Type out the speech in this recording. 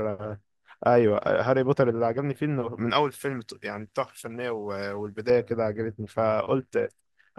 آه، ايوه آه، هاري بوتر اللي عجبني فيه انه من اول فيلم ت- يعني تحفة فنية و- والبداية كده عجبتني فقلت